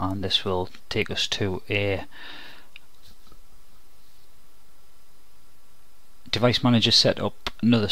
and this will take us to a device manager setup another